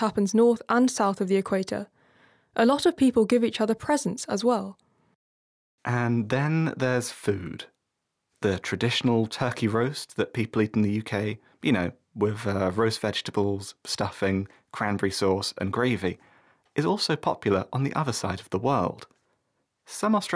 happens north and south of the equator. A lot of people give each other presents as well. And then there's food. The traditional turkey roast that people eat in the UK, you know, with uh, roast vegetables, stuffing, cranberry sauce, and gravy, is also popular on the other side of the world. Some